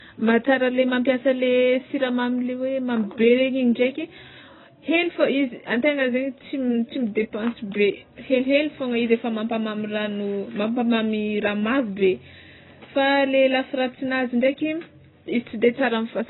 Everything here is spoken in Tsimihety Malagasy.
Mahatsara le mampiasa le siramamy le hoe mamy be regny ndraiky, hely fô izy antegna zegny tsy tsy midepensy be, helihely fôgna izy efa mampamamy ragno, mampamamy raha marobe fa le lafy ratsinazy ndraiky izy tsy de tsara amy